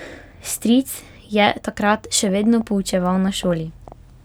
Stric je takrat še vedno poučeval na šoli.